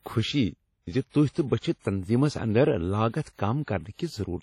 خوشی ز تہۍ تہٕ بہٕ چھ تنظیمس اندر لاگت کم کرنٕکس ضرورتس